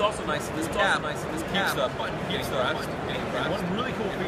What's also nice is this cap keeps the button from getting pressed. And